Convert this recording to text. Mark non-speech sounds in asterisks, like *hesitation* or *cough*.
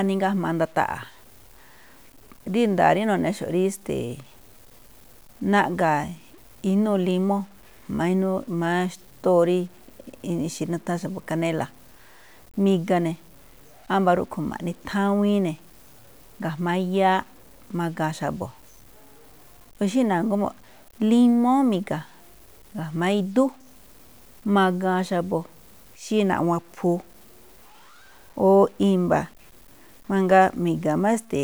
nijngájmaa nda̱ta̱ꞌa̱, ri nda̱a̱ rí nu̱ne̱xo̱ꞌ rí esteeꞌ, *hesitation* naꞌga̱ inúu limó, jma̱á xtóo ri *hesitation* nutháán xa̱bo̱ ixe̱ kanéla̱, mi̱ga̱ne̱. Ámba̱ rúꞌkhue̱n ma̱ꞌne thawiin ne̱, ga̱jma̱á yááꞌ ma̱ga̱a̱n xa̱bo̱. Xí na̱nguá mbo̱ꞌ, limón mi̱ga̱, ga̱jma̱á idú, ma̱ga̱a̱n xa̱bo̱ xí naꞌwon aphuu. *noise* o i̱mba̱ mangaa mi̱ga̱ máꞌ esteeꞌ,